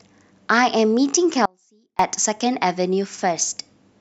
I am meeting at Second Avenue first